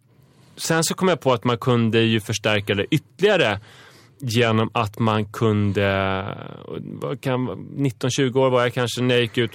Sen så kom jag på att man kunde ju förstärka det ytterligare genom att man kunde... 19-20 år var jag kanske när jag gick ut